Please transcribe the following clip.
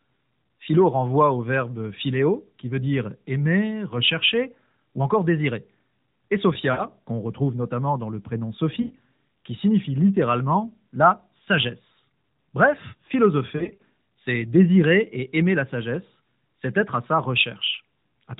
Philo renvoie au verbe phileo, qui veut dire aimer, rechercher ou encore désirer et Sophia, qu'on retrouve notamment dans le prénom Sophie, qui signifie littéralement la sagesse. Bref, philosopher, c'est désirer et aimer la sagesse, c'est être à sa recherche.